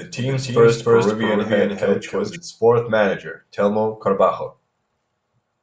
The team's first Peruvian head coach was its fourth manager, Telmo Carbajo.